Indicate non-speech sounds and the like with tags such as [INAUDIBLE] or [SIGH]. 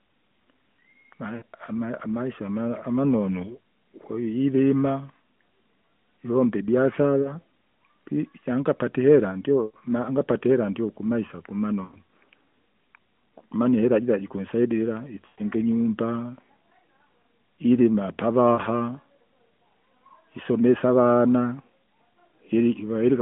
[NOISE] maya- ama- amaisha amala amanonu, wouilima, ivomba ibiasara, pi- jangapatie hera ndyo nangapata hera ndyo kumaisa kumanonu. Maana ihera jira jikunsaidira isenga inyumba, [NOISE] ilima pavaha, [NOISE] isomisa avana, [NOISE] ili iva ilika